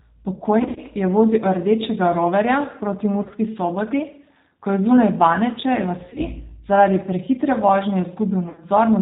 Pokojnik je vozil rdečega roverja proti Murski Soboti, ko je zunaj Vanče vasi zaradi prehitre vožnje izgubil nadzor nad